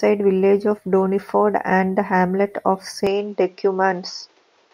village of Doniford and the hamlet of Saint Decumans.